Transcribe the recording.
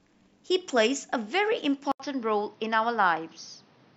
he plays a very important role in our lives